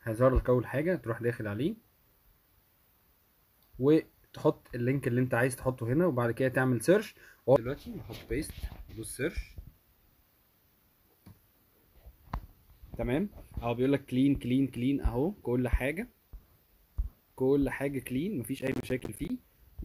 هيظهر لك اول حاجه تروح داخل عليه وتحط اللينك اللي انت عايز تحطه هنا وبعد كده تعمل سيرش دلوقتي نحط بيست ندوس سيرش تمام اهو بيقول لك كلين كلين كلين اهو كل حاجه كل حاجه كلين مفيش اي مشاكل فيه